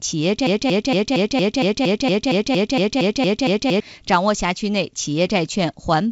企业债掌握辖区内企业债券还